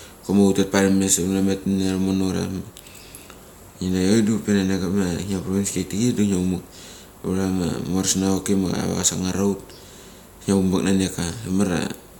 koma hutet parames hunamet nania tumno. Inak irik hupe nanek kama provinskiatic kisma hupe nanak hura amorpasnacha ma kasangar ahut kisnia humek naneka, ambas mamar